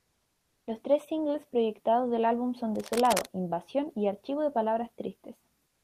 Los tres singles proyectados del álbum son Desolado, Invasión y Archivo de palabras tristes.